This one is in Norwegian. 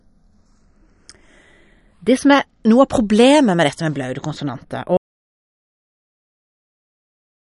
Det som er noe av problemet med dette med blaute konsonanter, og